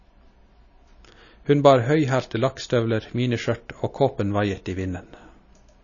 Hun bar høyhælte lakkstøvler, miniskjørt, og kåpen vaiet i vinden.